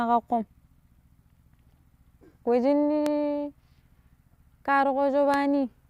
ma ƙaƙƙom. We shi ni karuƙo shopani